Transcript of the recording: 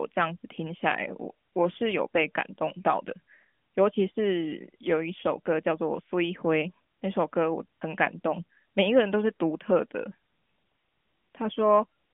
这样子听下来，我我是有被感动到的。尤其是有一首歌叫做《碎一灰》，那首歌我很感动。每一个人都是独特的。他说：“